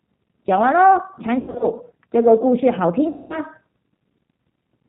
讲完了，蟾蜍，这个故事好听吗？